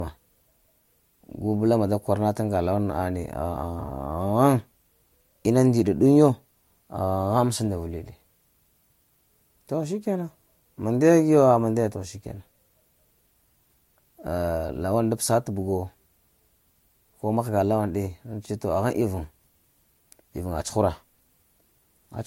gu bulama da kwara nata ŋga lawan na ane? Ghan? Ghan-? Ghan ina nɗiɗaɗuŋ yo? Ghan amsa unda vəliɗe, to shikenan, mandaye giyo ah mandaya ya, to shikenan, lawan da psa t’ bəgo, ko mahga lawan ɗe ŋ ce to? Ghaŋ ivuŋ ivuŋa cuhura, a